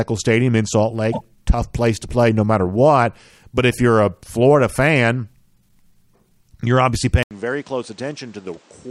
Eccles Stadium in Salt Lake, tough place to play no matter what. But if you're a Florida fan, you're obviously paying very close attention to the